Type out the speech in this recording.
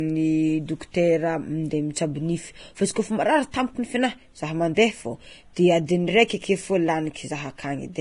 amy dokotera mande mitsabo nify fa izy kôfa marary tampoka nify anah zah mande fô de adin'ny raiky ake fô laniky za ajagny edy